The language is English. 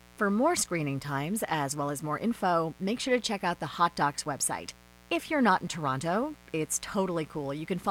For more screening times as well as more info, make sure to check out the Hot Docs website if you're not in Toronto, it's totally cool. You can follow